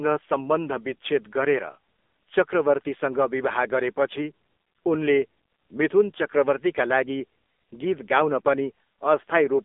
सम्बन्धविच्छेद गरेर चक्रवर्तीसँग विवाह गरेपछि उनले मिथुन चक्रवर्तीका लागि गीत गाउन पनि अस्थायी